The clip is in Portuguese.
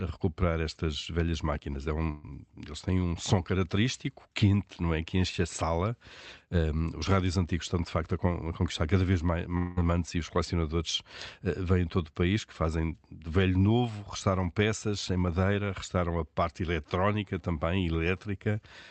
a recuperar estas velhas máquinas. É um, eles têm um som característico, quente, não é? Que enche a sala. Um, os rádios antigos estão de facto a, con a conquistar cada vez mais, mais, amantes e os colecionadores uh, vêm de todo o país, que fazem de velho novo, restaram peças em madeira, restaram a parte eletrónica eletrónica também, elétrica,